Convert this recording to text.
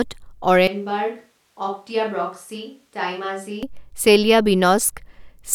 Orenburg, Oktyabrsky, Tuymazy, Chelyabinsk,